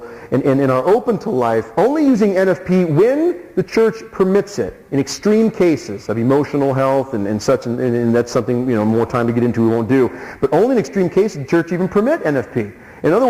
and, and, and are open to life, only using NFP when the church permits it in extreme cases of emotional health and, and such, and, and, that's something, you know, more time to get into we won't do, but only in extreme cases the church even permit NFP. In other